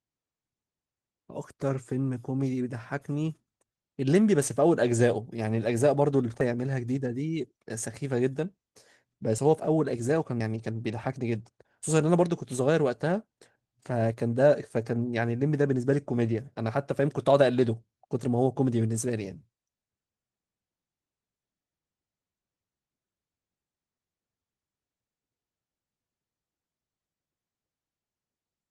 اكتر فيلم كوميدي بيضحكني الليمبي بس في اول اجزائه يعني الاجزاء برضو اللي ابتدى يعملها جديده دي سخيفه جدا بس هو في اول اجزائه كان يعني كان بيضحكني جدا خصوصا ان انا برضو كنت صغير وقتها فكان ده فكان يعني الليمبي ده بالنسبه لي الكوميديا انا حتى فاهم كنت اقعد اقلده من كتر ما هو كوميدي بالنسبه لي يعني